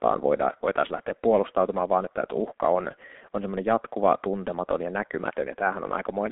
voidaan, voitaisiin lähteä puolustautumaan, vaan että, että uhka on, on semmoinen jatkuva, tuntematon ja näkymätön, ja tämähän on aikamoinen,